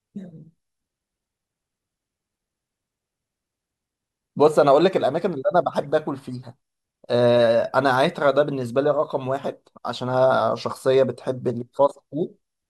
بص انا اقول لك الاماكن اللي انا بحب اكل فيها آه، انا عترة ده بالنسبه لي رقم واحد عشان انا شخصيه بتحب الفاست فود